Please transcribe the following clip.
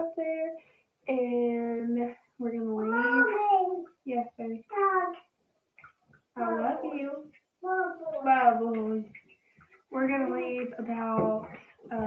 there, and we're gonna leave. Mommy. Yes, baby. Dog. I love you. Bye, boy. We're gonna leave about